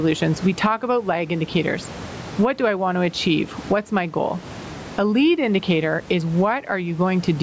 resolutions, we talk about lag indicators. What do I want to achieve? What's my goal? A lead indicator is what are you going to